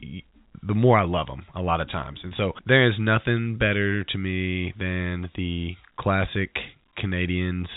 you the more I love them a lot of times. And so there is nothing better to me than the classic Canadiens